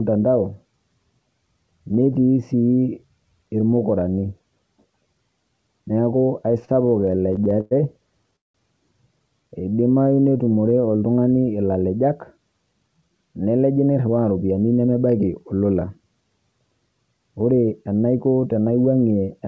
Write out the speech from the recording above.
mtandao netii sii emukurani. Neeku esapuk elajare edimayu neitumore oltung'ani elalejaak neleeji neruwaya ropiani nemebakii lolang'. Ore anaikoo tenawang'e